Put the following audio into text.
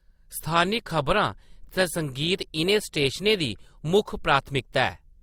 स्थानी खबरां ते संगीत इʼनें स्टेशनें दी मुक्ख प्राथमिकता ऐ।